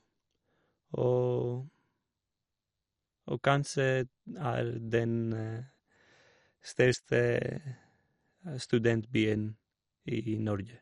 og Og kanskje dn er den største studentbyen i Norge.